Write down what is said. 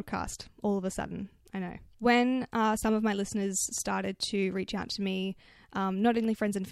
podcast all of a sudden. I know. When uh, some of my listeners started to reach out to me, um, not only friends and